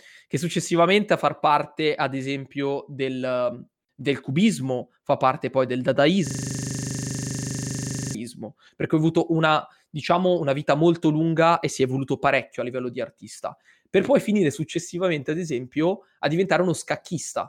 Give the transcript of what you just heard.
che successivamente a far parte, ad esempio, del, del cubismo, fa parte poi del dadaismo surrealismo, perché ho avuto una diciamo, una vita molto lunga e si è evoluto parecchio a livello di artista, per poi finire successivamente, ad esempio, a diventare uno scacchista.